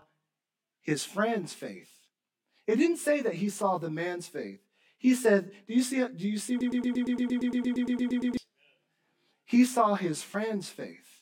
his friend's faith. It didn't say that he saw the man's faith. He said, Do you see, do you see where He saw his friend's faith.